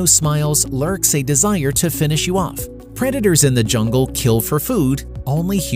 those smiles lurks a desire to finish you off. Predators in the jungle kill for food, only